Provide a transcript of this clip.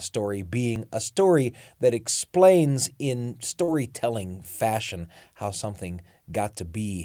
story being a story that explains in storytelling fashion how something got to be